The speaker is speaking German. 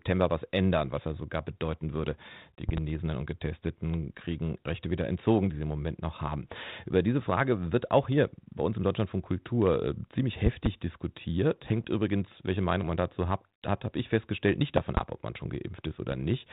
September was ändern, was ja sogar bedeuten würde, die Genesenen und Getesteten kriegen Rechte wieder entzogen, die sie im Moment noch haben. Über diese Frage wird auch hier bei uns im Deutschland von Kultur äh, ziemlich heftig diskutiert. Hängt übrigens, welche Meinung man dazu hat, hat, habe ich festgestellt, nicht davon ab, ob man schon geimpft ist oder nicht.